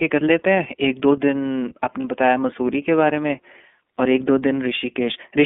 के कर लेते हैं एक दो दिन आपने बताया मसूरी के बारे में और 1-2 दिन ऋषिकेश।